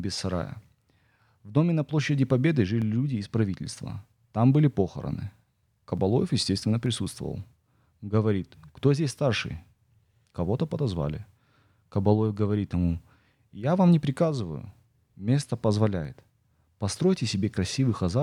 без сарая? В доме на площади Победы жили люди из правительства. Там были похороны. Кабалоев, естественно, присутствовал. Говорит, кто здесь старший? Кого-то подозвали. Кабалоев говорит ему, я вам не приказываю, место позволяет. Постройте себе красивый хазар